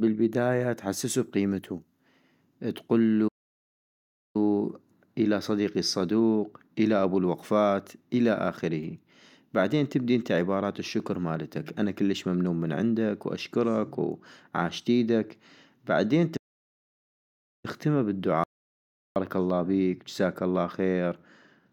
بالبداية تحسسو بقيمتو ، تقول إلى صديقي الصدوق ، إلى أبو الوقفات ، إلى اخره - بعدين تبدي انت عبارات الشكر مالتك، أنا كلش ممنون من عندك ، واشكرك ، وعاشت ايدك - بعدين تختما بالدعاء بارك الله بيك ، جزاك الله خير